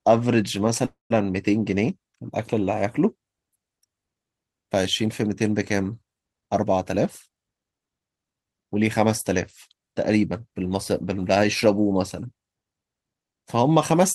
افريج مثلا 200 جنيه الاكل اللي هياكله فعشرين في 200 بكام 4000 وليه 5000 تقريبا بالمص... باللي هيشربوه مثلا فهم